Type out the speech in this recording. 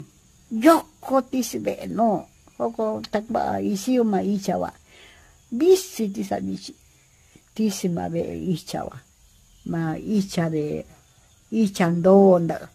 yoko'o tuxhii ve'e no'ó ho taya'a vixuu ña'a ichía va'á vi'íxi nixa xichí, tixhii ma'a vee vixhiá nguá ma'a ichá ndé ichan ndo'ona